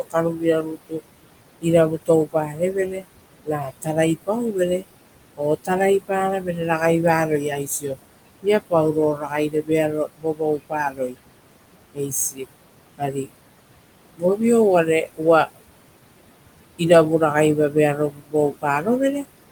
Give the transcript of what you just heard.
karuvira rutu iravu touparevere ra taraipauvere o taraiparavere ragai varoia oisio viapau ro raiva vearo vovouparoi eisi. Ari vovio uva iravu ragaiva vearo